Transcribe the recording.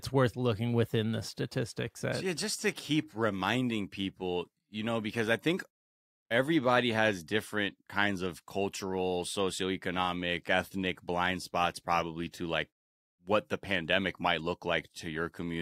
worth looking within the statistics. At- yeah, just to keep reminding people, you know, because I think everybody has different kinds of cultural, socioeconomic, ethnic blind spots, probably to like what the pandemic might look like to your community,